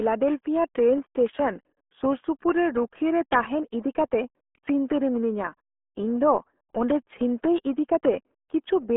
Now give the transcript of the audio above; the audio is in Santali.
ᱯᱷᱤᱞᱟᱰᱮᱞᱯᱷᱤᱭᱟ ᱴᱨᱮᱱ ᱥᱴᱮᱥᱚᱱ ᱥᱩᱨᱥᱩᱯᱩᱨ ᱨᱮ ᱨᱩᱠᱷᱤᱭᱟᱹ ᱨᱮ ᱛᱟᱦᱮᱱ ᱤᱫᱤ ᱠᱟᱛᱮ ᱪᱤᱱᱛᱟᱹᱨᱮ ᱢᱤᱱᱟᱹᱧᱟ; ᱤᱧᱫᱚ ᱚᱸᱰᱮ ᱪᱷᱤᱱᱛᱟᱹᱭ ᱤᱫᱤᱠᱟᱛᱮ ᱠᱤᱪᱷᱩ